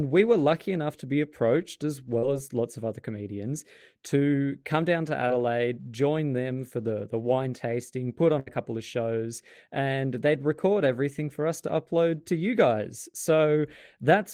we were lucky enough to be approached, as well as lots of other comedians, to come down to Adelaide, join them for the, the wine tasting, put on a couple of shows, and they'd record everything for us to upload to you guys. So that's